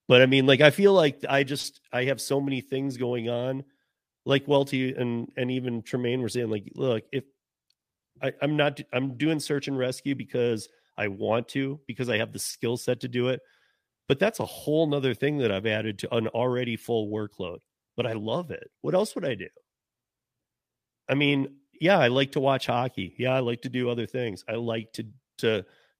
but i mean like i feel like i just i have so many things going on like welte and and even tremain were saying like look if I, i'm not i'm doing search and rescue because i want to because i have the skill set to do it but that's a whole nother thing that i've added to an already full workload but i love it what else would i do i mean yeah, I like to watch hockey. Yeah, I like to do other things. I like to to